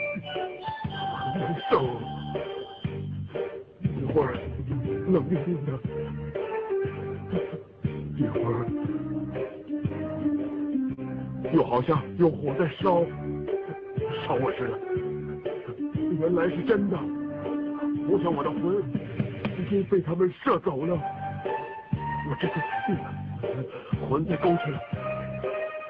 难受，一会儿冷冰冰的，一会儿又好像有火在烧烧我似的。原来是真的，我想我的魂。都被他们射走了，我真死定了，魂都勾去了。